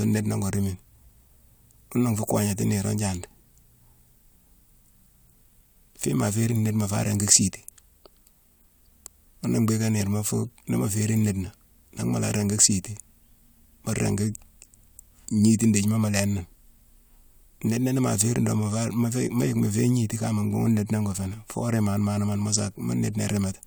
nniidena ngo rémini. Ghuna nfuu goognéti niirone njandi. Fiine maa féérine nniide, mu fa ringi siiti. Ghuna mbhiiké niirma fu-ni mu féérine nniidena, nanghna mu la ringi siiti. Muu ringi gniiti ndijima mu lééni. Nniidena ni ma dorong, mu fa ringi-mu-fé-m-yick mu féé gniti kama, mbhuughune ngo féé nangh. Foo woré imanne-maana mo ni, mu sa-mu-niidena irééméti;